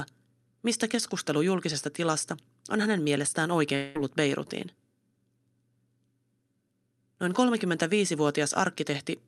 mistä keskustelu julkisesta tilasta on hänen mielestään oikein tullut Beirutiin. Noin 35-vuotias arkkitehti